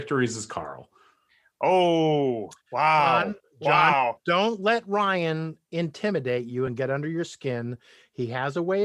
victories as Carl. Oh wow. John, John, wow. don't let Ryan intimidate you and get under your skin. He has a way